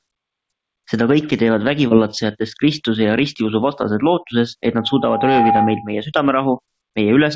Seda kõike teevad vägivallatsejatest Kristuse ja ristiusu vastased lootuses, et nad suudavad röövida meilt meie südamerahu, meie